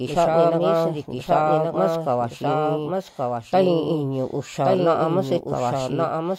tixia mii sintiki xianina'ka tasaa masica vixi i'i, i'i ta i'i iñu, uxa naa